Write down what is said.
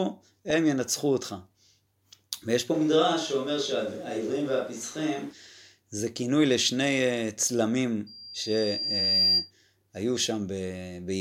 הם ינצחו אותך. ויש פה מדרש שאומר שהעברים והפצחים זה כינוי לשני אה, צלמים שהיו אה, שם